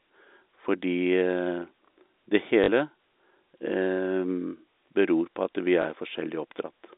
Fordi det hele beror på at vi er forskjellig oppdratt.